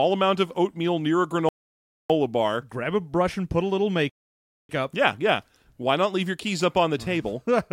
amount of oatmeal near a granola bar, grab a brush and put a little makeup. Yeah, yeah. Why not leave your keys up on the table?